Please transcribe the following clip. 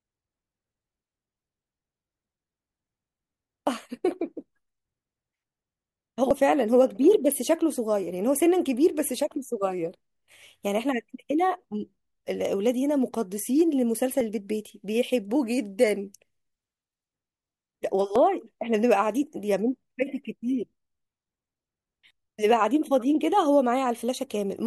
هو فعلا هو كبير بس شكله صغير يعني هو سنا كبير بس شكله صغير يعني احنا عندنا هنا م- الاولاد هنا مقدسين لمسلسل البيت بيتي بيحبوه جدا لا والله احنا بنبقى قاعدين دي يا بنتي فايتك كتير بنبقى قاعدين فاضيين كده هو معايا على الفلاشه كامل